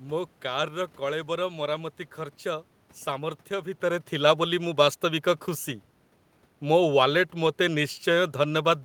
ମୋ କାର୍‌ର କଳେବର ମରାମତି ଖର୍ଚ୍ଚ ସାମର୍ଥ୍ୟ ଭିତରେ ଥିଲା ବୋଲି ମୁଁ ବାସ୍ତବିକ ଖୁସି, ମୋ ୱାଲେଟ୍ ମୋତେ ନିଶ୍ଚୟ ଧନ୍ୟବାଦ